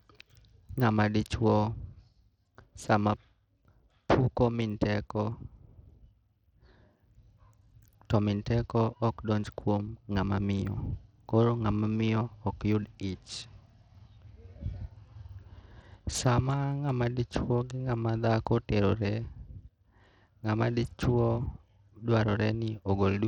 nga'madichuo sama puko min teko to min teko ok donj kuom nga'ma miyo koro nga'ma miyo ok yud ich, sama nga'ma dichuo gi nga'ma thako terore, nga'ma dichuo dwarore ni ogol